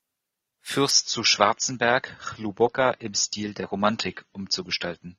Fürst zu Schwarzenberg, Hluboká im Stil der Romantik umzugestalten.